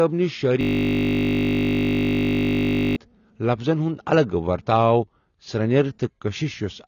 صأبنِہ شاعری ، لفظن ہُنٛد الگ ورتاو سرینٛیر تٕہ کٔشِش یۄس